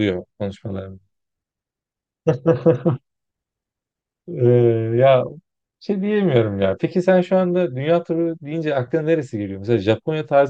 oluyor konuşmalarım. Ee, ya şey diyemiyorum ya. Peki sen şu anda dünya turu deyince aklına neresi geliyor? Mesela Japonya tarzı